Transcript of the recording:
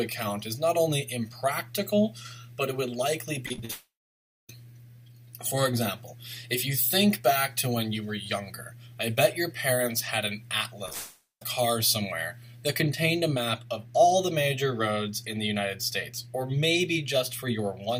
account is not only impractical, but it would likely be For example, if you think back to when you were younger, I bet your parents had an atlas car somewhere that contained a map of all the major roads in the United States, or maybe just for your one